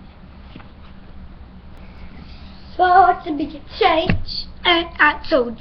and I told